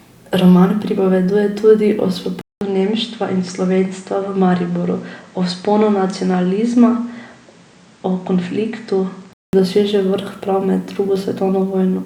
Roman pripoveduje tudi o spopadu nemštva in slovenstva v Mariboru, o vzponu nacionalizma, o konfliktu, ki doseže vrh prav med drugo svetovno vojno.